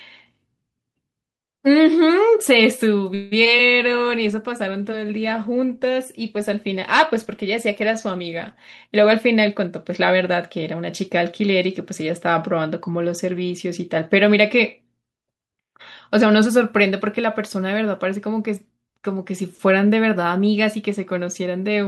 Ujú, se subieron y eso pasaron todo el día juntas y pues al final, ah, pues porque ella decía que era su amiga. Y luego al final contó pues la verdad que era una chica de alquiler y que pues ella estaba probando como los servicios y tal. Pero mira que O sea, uno se sorprende porque la persona de verdad parece como que, como que si fueran de verdad amigas y que se conocieran de